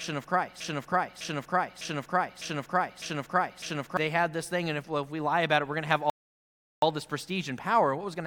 they had this thing, and if, well, if we lie about it, we're going to have all this prestige and power. What was going